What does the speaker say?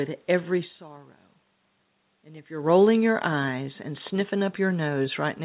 with every sorrow. And if you're rolling your eyes and sniffing up your nose right